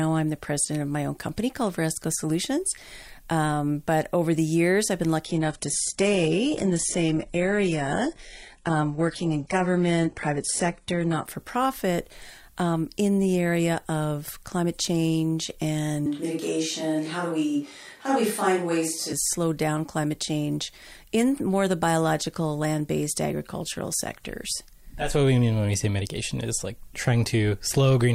I'm the president of my own company called Viresco Solutions. Um, but over the years, I've been lucky enough to stay in the same area, um, working in government, private sector, not for profit, um, in the area of climate change and mitigation. How do we how do we find ways to slow down climate change in more of the biological, land based, agricultural sectors? That's what we mean when we say mitigation is like trying to slow greenhouse